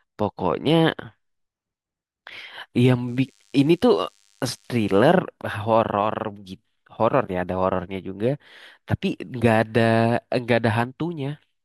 Pokoknya Yang bik- ini tuh thriller, horor gitu, horor ya ada horornya juga, tapi nggak ada nggak ada hantunya,